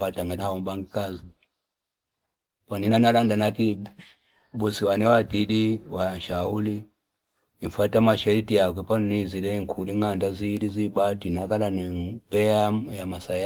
ngati naombanga ikazi pano inalanda nati posi wane wantili wansahwile infata masharti yakwe apano nizile inkula ing'ianda zili zi bahati inkala ni peya yamasa